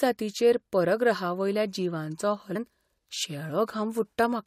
मनीसजातीचेर परग्रहावयल्या जिवांचो शेळो घाम फुट्टा म्हाका.